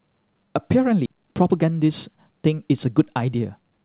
apparently propagandists think it's a good idea